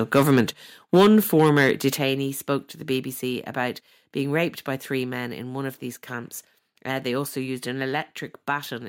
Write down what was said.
government. One former detainee spoke to the BBC about being raped by three men in one of these camps. Uh, they also used an electric baton